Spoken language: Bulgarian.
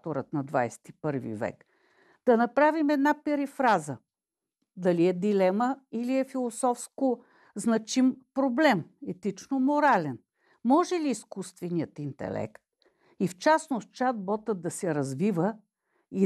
Ораторът на 21 век. Да направим една перифраза. Дали е дилема или е философско значим проблем, етично-морален? Може ли изкуственият интелект и в частност чат-ботът да се развива и